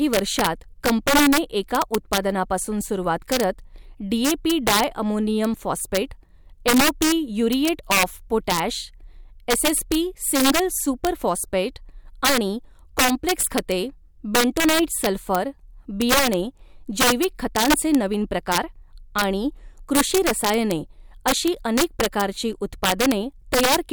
वर्षांत कंपनीने एका उत्पादनापासून सुरुवात करत DAP di ammonium phosphate, MOP muriate of potash, SSP single super phosphate, आणि काँम्प्लेक्स खते, बेंटोनाईट सल्फर, बियाणे, जैविक खतांचे नवीन प्रकार आणि कृषी रसायने अशी अनेक प्रकारची उत्पादने तयार